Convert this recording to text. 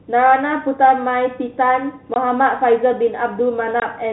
Narana Putumaippittan Muhamad Faisal Bin Abdul Manap